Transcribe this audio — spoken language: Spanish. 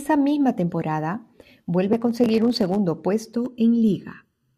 Esa misma temporada vuelve a conseguir un segundo puesto en liga.